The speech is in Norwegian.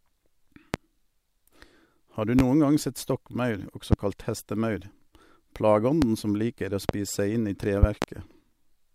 Har du noen gang sett stokkmaur, også kalt hestemaur, plageånden som liker å spise seg inn i treverket?